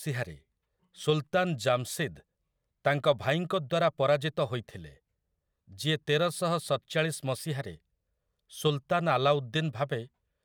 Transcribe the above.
ମସିହାରେ ସୁଲତାନ ଜାମ୍‌ଶିଦ୍ ତାଙ୍କ ଭାଇଙ୍କ ଦ୍ୱାରା ପରାଜିତ ହୋଇଥିଲେ, ଯିଏ ତେରଶହ ସତଚାଳିଶ ମସିହାରେ ସୁଲତାନ ଆଲାଉଦ୍ଦିନ୍ ଭାବେ